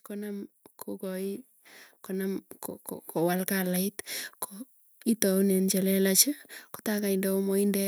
konam kokoi konam ko ko kowal kalait, ko itaunen chelelachi, kotai kainde omo inde